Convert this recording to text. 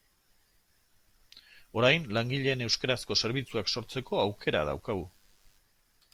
Orain langileen euskarazko zerbitzuak sortzeko aukera daukagu.